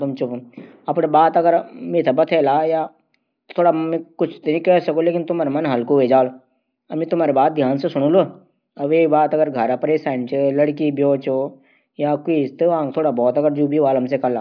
बुलदा ज्यान मेथे हैंसण ऐजा ईं चीज मा तुम बिल्कुल ऊ छा भई कई बार दियाखि मिन जब भी उदास रैंदू तुम हमेशा इन बात बुलदा कि मि हैसण रोकी ही नी सकदू। यां म